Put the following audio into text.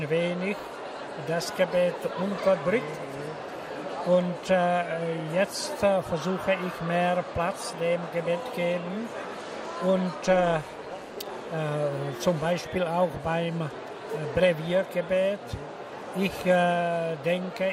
wenig das Gebet unterdrückt. Und jetzt versuche ich mehr Platz dem Gebet geben und zum Beispiel auch beim Breviergebet ich äh, denke,